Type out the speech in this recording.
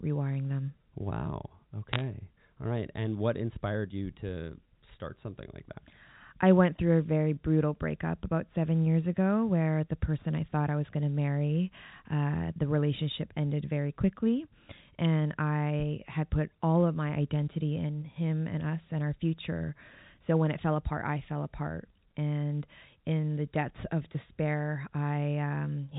rewiring them wow okay all right and what inspired you to start something like that I went through a very brutal breakup about seven years ago where the person I thought I was going to marry, uh, the relationship ended very quickly. And I had put all of my identity in him and us and our future. So when it fell apart, I fell apart. And in the depths of despair, I um,